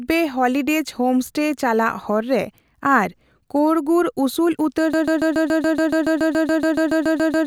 Kabbe holidays homestay ᱪᱟᱞᱟᱜ ᱦᱚᱨ ᱨᱮ ᱟᱨ ᱠᱳᱲᱜᱩᱨ ᱩᱥᱩᱞ ᱩᱛᱟᱹᱨ